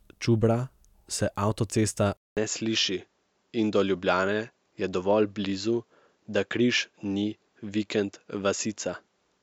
Čubra se avtocesta ne sliši in do Ljubljane je dovolj blizu, da Križ ni vikend vasica.